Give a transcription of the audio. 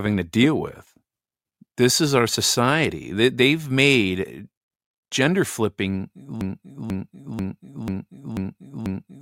to deal with. This is our society. They, they've made gender flipping little